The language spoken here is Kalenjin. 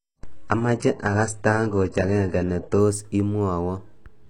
Amache akass tangoch agenge netos imwowo